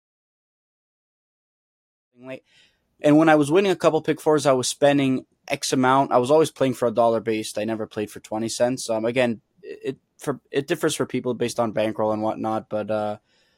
pick fours a lot. The pick fives I, I started playing late. And when I was winning a couple pick fours, I was spending X amount. I was always playing for a dollar based. I never played for twenty cents. Um, again, it for it differs for people based on bankroll and whatnot. But uh,